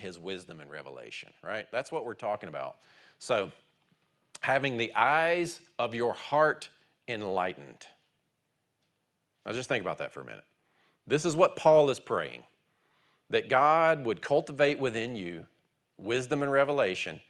His wisdom and revelation, right? That's what we're talking about. So, having the eyes of your heart enlightened. Now, just think about that for a minute. This is what Paul is praying that God would cultivate within you wisdom and revelation